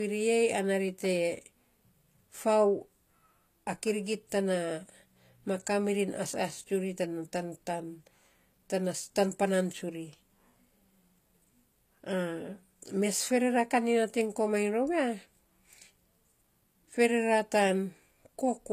ri ei ana ri te fau a kirigit tana ma ka miri asas tsuri tan tan tan tana tan panan tsuri. mes ferera kan nyo nating komainy rou ya, ferera tan kokuar.